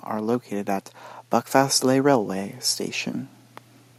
are located at Buckfastleigh railway station.